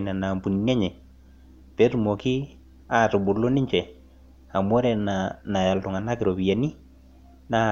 nena ampunini enye pee etumoki atubulu niche, amu ore ina naya iltung'anak iropiyiani naa